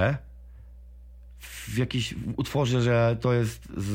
w jakiś utworze, że to jest